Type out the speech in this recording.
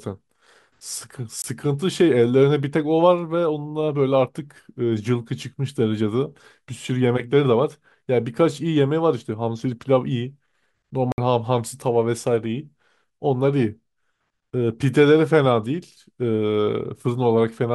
Sıkı- sıkıntı şey ellerine bir tek o var ve onunla böyle artık e, cılkı çıkmış derecede. Bir sürü yemekleri de var. yani birkaç iyi yemeği var işte. Hamsili pilav iyi. Normal ham, hamsi tava vesaire iyi. Onlar iyi. E, pideleri fena değil. E, fırın olarak fena